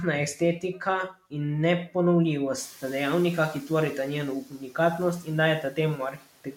estetika in neponovljivost sta dejavnika, ki tvorita njeno unikatnost in dajeta temu